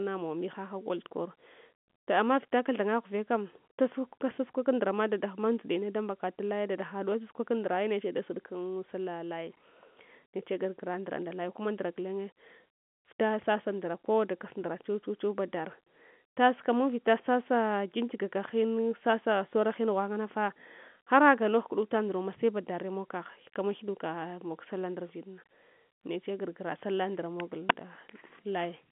namo mihaha golt kora ama vita kalthanya ghvakam dasusuka ndrama dadaanda hama ndzine da mbakatacha an laya dada hatuwo ai sasukwa andra aineche da sodka an salla laye neche grgra ndra nda laye kuma ndra gulenye vita sasa ndra kowa dakasa ndra chu chu chu baddara tas kanana vita sasa kinkigaka sasa sora hin ghulanyata har hakagh moghka kututa ndra ma ebbadaro mogkagh komar huguk mog sala ndruidna neche grgra sala ndra nda laye